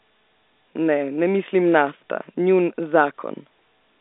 Ne, ne mislim nafta, njun zakon.